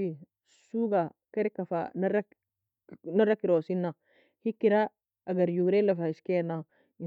fi Suoe ga fa narie kerosena hikera? Agar gogrela fa eskina en